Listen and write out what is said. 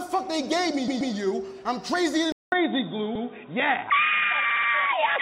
fuck they gave me you. I'm crazy than crazy glue. Yeah.